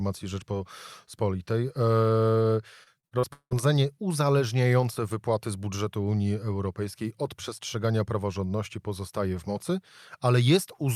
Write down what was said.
informacji Rzeczpospolitej, e, Rozporządzenie uzależniające wypłaty z budżetu Unii Europejskiej od przestrzegania praworządności pozostaje w mocy, ale jest